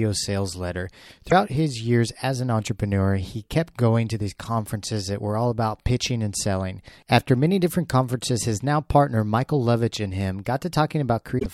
sales letter. Throughout his years as an entrepreneur, he kept going to these conferences that were all about pitching and selling. After many different conferences, his now partner, Michael Lovitch, and him got to talking about creating of